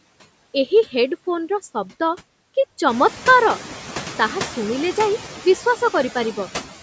ଏହି ହେଡ୍‌ଫୋନ୍‌ର ଶବ୍ଦ କି ଚମତ୍କାର, ତାହା ଶୁଣିଲେ ଯାଇ ବିଶ୍ୱାସ କରିପାରିବ!